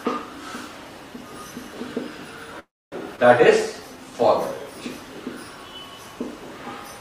That is forward.